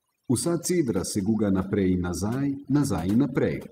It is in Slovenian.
Vsa cedra se guga naprej in nazaj, nazaj in naprej.